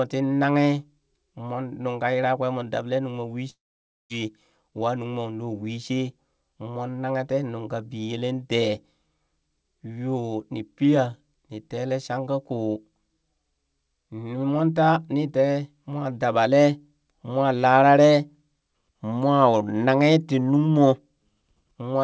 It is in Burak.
tin nanghe mon nuŋ ka yira kweee moon daba lee nungmoo wii yoe waa nungmoh lo wishee moon nanghe teen nunka biyele dee yoo ni pia nii tele shanka koo moon taa nin tee moo dabalee moo lalare moo nanghe tii nungmoo moo